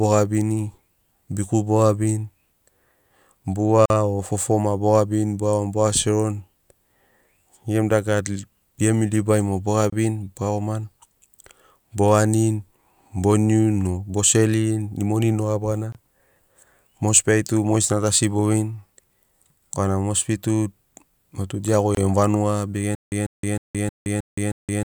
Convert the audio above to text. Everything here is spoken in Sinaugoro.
bo gabini, biku bo gabini, bua o fofo ma bo gabini bo iagoni bo a serorini gemu dagara gemu libai mogo o gabirini bo iagomani bo ganini, bo niuni o bo serorini moni nogabi gana mosbi ai tu mogesina tu asi bo veini korana mosbi tu mo tu dia goi gemu vanuga be gemu